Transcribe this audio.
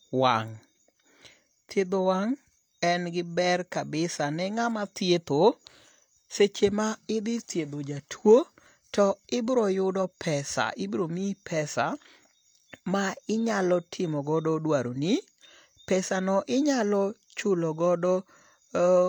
wang'. Thiedho wang' en gi ber kabisa ne ng'ama thietho. Seche ma idhi thiedho jatuo to ibiro yudo pesa. Ibiro miyi pesa ma inyalo timogodo dwaroni. Pesa no inyalo chulogodo